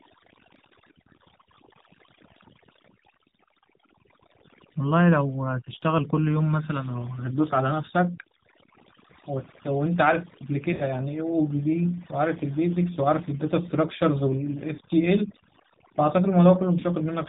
والله لو هتشتغل كل يوم مثلا أو هتدوس على نفسك وت... وانت عارف قبل كده يعني ايه او بي بي وعارف البيزكس وعارف الداتا ستراكشرز والاس تي ال فاعتقد الموضوع كله مش هياخد منك